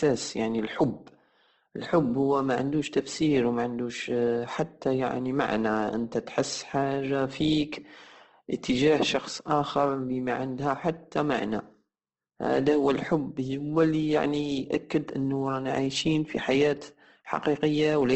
احساس الحب الحب هو معندوش تفسير ومعندوش حتى يعني معنى انت تحس حاجة فيك اتجاه شخص اخر الي ماعندها حتا معنى هدا هو الحب هو اليعني يأكد انو رانا عايشين حيات حقيقية